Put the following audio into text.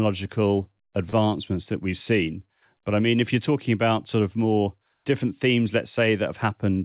technological advancements that we've seen. But I mean, if you're talking about sort of more different themes, let's say, that have happened